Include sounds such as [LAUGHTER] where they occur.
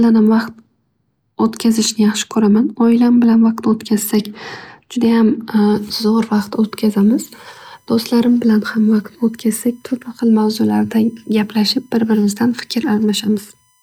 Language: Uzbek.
bilanam vaqt o'tkazishni yaxshi ko'raman. Oilam bilan vaqt o'tkazsak, judayam [HESITATION] zo'r vaqt o'tkazamiz. Do'stlarim bilan ham vaqt o'tkazsak, turli xil mavzularda gaplashib bir biriizdan fikr almashamiz.